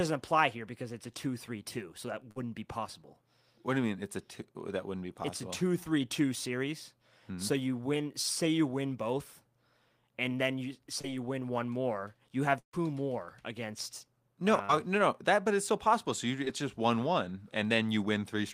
doesn't apply here because it's a two-three-two, so that wouldn't be possible. What do you mean? It's a two. That wouldn't be possible. It's a two-three-two series. Mm-hmm. So you win. Say you win both, and then you say you win one more. You have two more against. No, uh, uh no, no. That, but it's still possible. So you, it's just one one, and then you win three